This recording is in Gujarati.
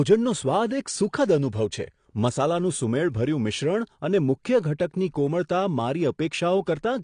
ભોજનનો સ્વાદ એક સુખદ અનુભવ છે, મસાલાનું સુમેળભર્યું મિશ્રણ અને મુખ્ય ઘટકની કોમળતા, મારી અપેક્ષાઓ કરતાં